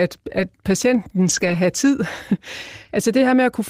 at, at patienten skal have tid. altså det her med at kunne